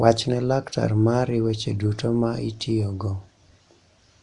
Wach ne laktar mari weche duto ma itiyogo.